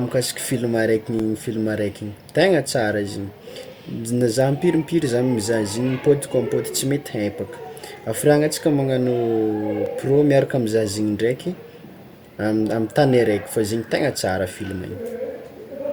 mikasiky filma raiky igny, filma raiky igny, tegna tsara izy igny zah impiry impiry zah mizaha zigny mipôdy koa mipôdy tsy mety hempaka hafiriagna tsika magnagno pro miaraka mizaha zigny ndraiky amy tany araiky fa izy igny tegna tsara filma igny.